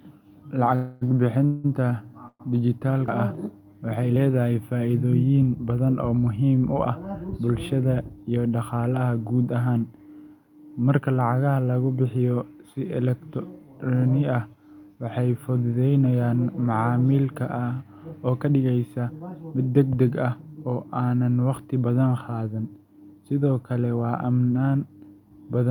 Lacag bixinta dijitaalka ah waxay leedahay faa’iidooyin badan oo muhiim u ah bulshada iyo dhaqaalaha guud ahaan. Marka lacagaha lagu bixiyo si elektaroonig ah, waxay fududaynaysaa macaamilka oo ka dhigaysa mid degdeg ah oo aan wakhti badan qaadan. Sidoo kale, waa ammaan badan